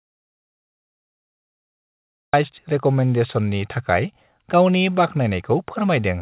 personalised रेक'मेन्डेसननि थाखाय गावनि बाख्नायनायखौ फोरमायदों,